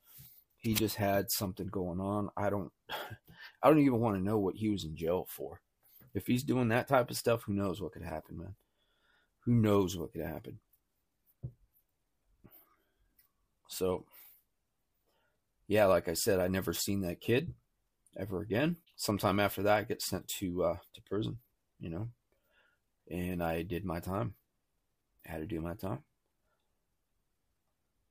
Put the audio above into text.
He just had something going on. I don't I don't even want to know what he was in jail for. If he's doing that type of stuff, who knows what could happen, man? Who knows what could happen? So, yeah, like I said, I never seen that kid ever again. Sometime after that, I get sent to uh, to prison, you know, and I did my time. I had to do my time.